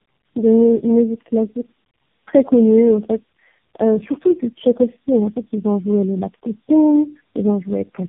de mu- musique classique très connue, en fait. Euh, surtout du Tchaïkovski, en fait, ils ont joué Le Lac des Cygnes, ils ont joué